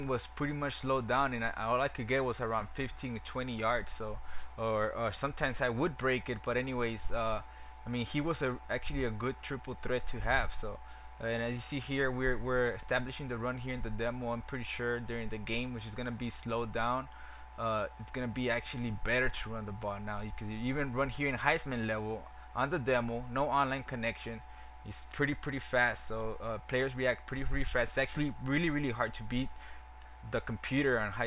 was pretty much slowed down and I, all I could get was around 15 to 20 yards so or, or sometimes I would break it but anyways uh, I mean he was a, actually a good triple threat to have so and as you see here we're, we're establishing the run here in the demo I'm pretty sure during the game which is gonna be slowed down uh, it's gonna be actually better to run the ball now you, can even run here in Heisman level on the demo no online connection He's pretty pretty fast, so uh, players react pretty pretty fast. It's actually really really hard to beat the computer on